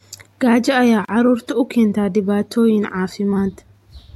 Gaajo ayaa carruurta u keenta dhibaatooyin caafimaad.